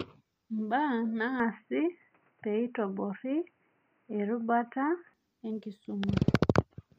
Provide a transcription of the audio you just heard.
Mbaa naasi peitoborri erubata enkisuma.